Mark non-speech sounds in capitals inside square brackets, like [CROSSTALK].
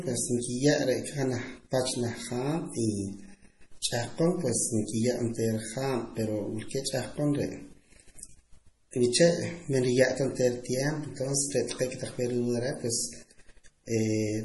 pues nkiye' re'aka janaj pach reh haab' y ch'ahqon pues nkiye' oontera haab' pero wilkee' ch'ahqon re' uche manruye' ta oontera tiempo entonces re' taqee' kotaq verdura pues [HESITATION]